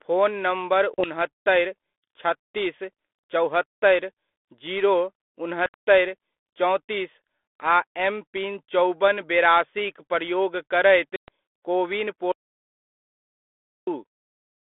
phone number उनहत्तरि, छत्तीस, चौहत्तरि, जीरो, उनहत्तरि, चौंतीस आ एम पीन चौबन बेरासी'क प्रयोग करैत कोविन